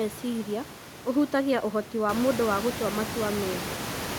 meciria ũhutagia ũhoti wa mũndũ wa gũtua matua mega